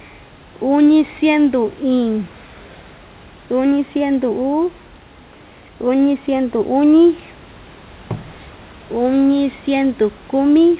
uñi siendu iin, uñi siendu uu, uñi siendu uñi, uñi siendu kumi,